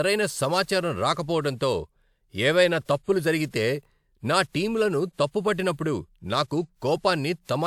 సరైన సమాచారం రాకపోవటంతో, ఏవైనా తప్పులు జరిగితే నా టీమ్లను తప్పు పట్టినప్పుడు నాకు కోపాన్ని